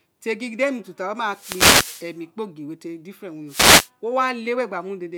téri gin émi ututa wé má à kpa émi kpo gin wé téri difference wino wo wa lé were gba mu urun dedé